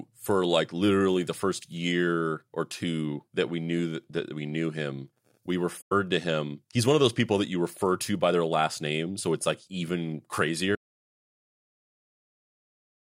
for like literally the first year or two that we knew that, that we knew him, we referred to him. He's one of those people that you refer to by their last name, so it's like even crazier was